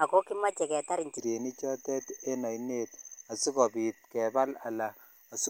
ak ko kimoche ketar njireni chotet en oinet asikobit kebal alaan